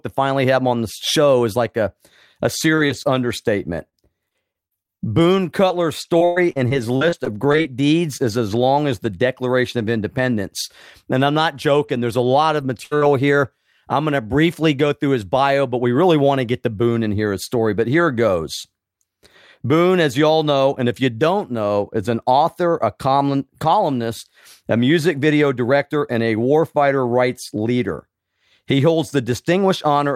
to finally have him on the show is like a, a serious understatement. Boone Cutler's story and his list of great deeds is as long as the Declaration of Independence. And I'm not joking, there's a lot of material here. I'm going to briefly go through his bio, but we really want to get to Boone and hear his story. But here goes. Boone, as you all know, and if you don't know, is an author, a columnist, a music video director, and a warfighter rights leader. He holds the distinguished honor